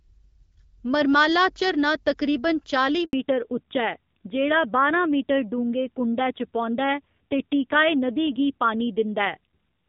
मरमाला झरना तकरीबन चाली मीटर उच्चा ऐ, जेह्‌‌ड़ा बारां मीटर डूंह्‌गे कुंडै च पौंदा ऐ ते टीकाय नदी गी पानी दिंदा ऐ।